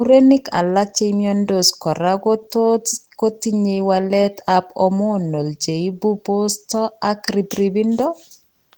Murenik alak chemiondos kora kotot kotinye waleet ab hormonal cheibu posto ak ribribindo